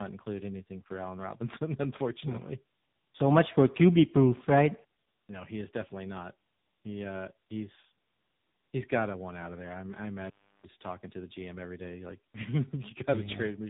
not include anything for Allen Robinson, unfortunately. So much for QB proof, right? No, he is definitely not. He uh he's he's got a one out of there. I, I imagine he's talking to the GM every day, like you got to yeah. trade me,